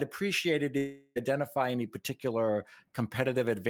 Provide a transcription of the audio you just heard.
appreciate it identify any particular competitive